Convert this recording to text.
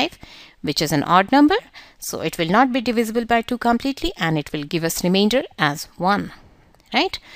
which is an odd number so it will not be divisible by 2 completely and it will give us remainder as 1 right?